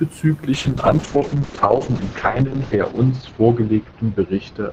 diesbezüglichen Antworten tauchen in keinem der uns vorgelegten Berichte